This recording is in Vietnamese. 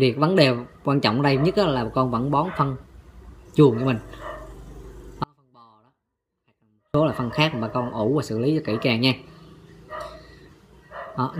điều vấn đề quan trọng ở đây nhất là con vẫn bón phân chuồng cho mình số là phân khác mà con ủ và xử lý cho kỹ càng nha đó,